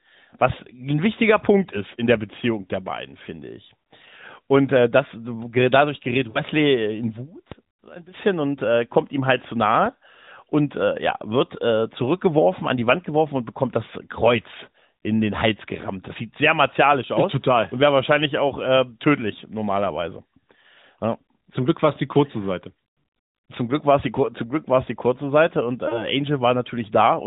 Was ein wichtiger Punkt ist in der Beziehung der beiden, finde ich. Und äh, das dadurch gerät Wesley äh, in Wut ein bisschen und äh, kommt ihm halt zu nahe und äh, ja, wird äh, zurückgeworfen, an die Wand geworfen und bekommt das Kreuz in den Hals gerammt. Das sieht sehr martialisch aus. Total. Und wäre wahrscheinlich auch äh, tödlich normalerweise. Ja. Zum Glück war es die kurze Seite. Zum Glück war es die, zum Glück war es die kurze Seite und äh, Angel war natürlich da